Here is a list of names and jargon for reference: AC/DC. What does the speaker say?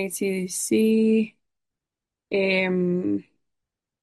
AC/DC, em,